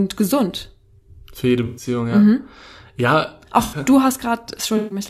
und gesund. Für jede Beziehung, ja. Mhm. Ja. Auch du hast gerade, Entschuldigung, Michael,